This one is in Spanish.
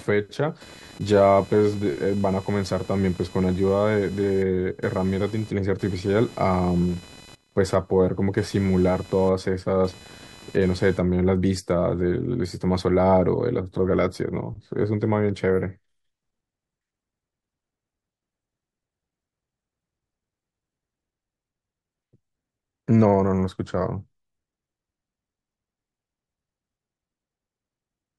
fecha, ya pues de- eh, van a comenzar también pues con ayuda de, de herramientas de inteligencia artificial a, mm, pues a poder como que simular todas esas, eh, no sé, también las vistas del, del sistema solar o de las otras galaxias, ¿no? Es un tema bien chévere. No, no, no lo he escuchado.